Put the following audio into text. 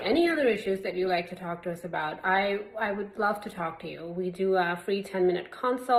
any other issues that you like to talk to us about, I, I would love to talk to you. We do a free 10 minute consult